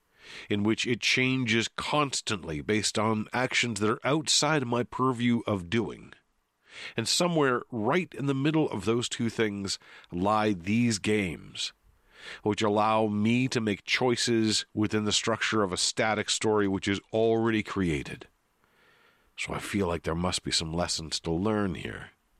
in which it changes constantly based on actions that are outside my purview of doing. And somewhere right in the middle of those two things lie these games which allow me to make choices within the structure of a static story which is already created. So I feel like there must be some lessons to learn here.